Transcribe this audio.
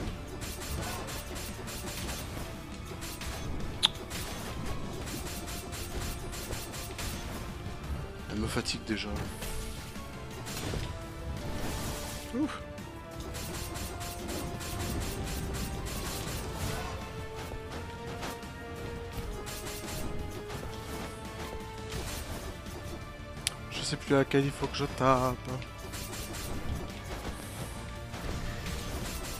me fatigue déjà. Je sais plus à laquelle il faut que je tape.